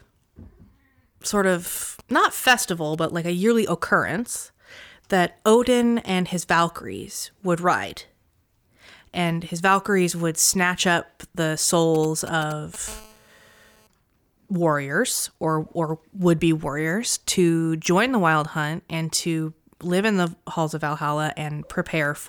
sort of not festival, but like a yearly occurrence that Odin and his Valkyries would ride. And his Valkyries would snatch up the souls of warriors or or would be warriors to join the wild hunt and to live in the halls of Valhalla and prepare